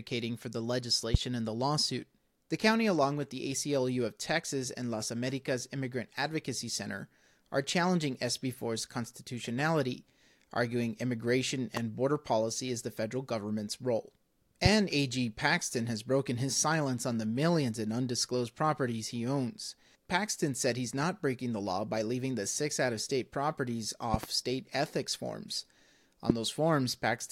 advocating for the legislation in the lawsuit. The county, along with the ACLU of Texas and Las Americas Immigrant Advocacy Center, are challenging SB 4's constitutionality, arguing immigration and border policy is the federal government's role. And AG Paxton has broken his silence on the millions in undisclosed properties he owns. Paxton said he's not breaking the law by leaving the six out of state properties off state ethics forms. On those forms, Paxton